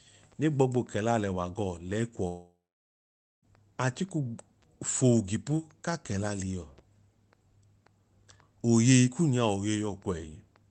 ne gbọọ gboo kẹlalẹwa gaa lẹyi kwọọ achiko fowu gipu ka kẹla liiyọ, oyeyi kun nyaa oyeyi ọkwẹyi?